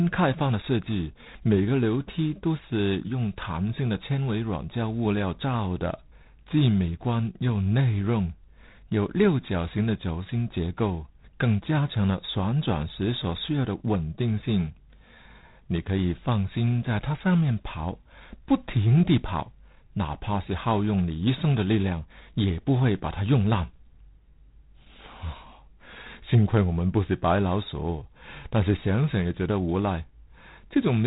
开放的设计，每个楼梯都是用弹性的纤维软胶物料造的，既美观又耐用。有六角形的轴心结构，更加强了旋转时所需要的稳定性。你可以放心在它上面跑，不停地跑，哪怕是耗用你一生的力量，也不会把它用烂。幸亏我们不是白老鼠，但是想想也觉得无奈。这种没